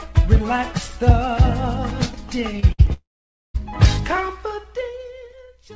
day. Confidential